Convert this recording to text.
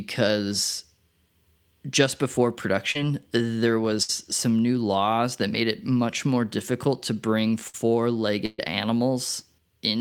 because just before production, there was some new laws that made it much more difficult to bring four-legged animals